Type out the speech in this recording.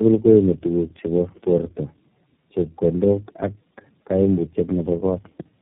tugul koiimi tuguk chebo borta, chepkondok ak kaayiimuutyet chebo koot